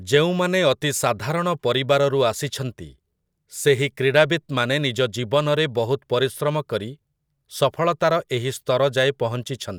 ଯେଉଁମାନେ ଅତି ସାଧାରଣ ପରିବାରରୁ ଆସିଛନ୍ତି, ସେହି କ୍ରୀଡ଼ାବିତ୍‌ମାନେ ନିଜ ଜୀବନରେ ବହୁତ ପରିଶ୍ରମ କରି ସଫଳତାର ଏହି ସ୍ତର ଯାଏ ପହଞ୍ଚିଛନ୍ତି